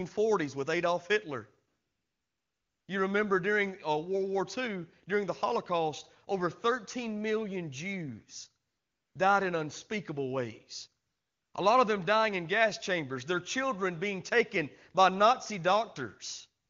1940s with Adolf Hitler. You remember during uh, World War II, during the Holocaust, over 13 million Jews died in unspeakable ways. A lot of them dying in gas chambers, their children being taken by Nazi doctors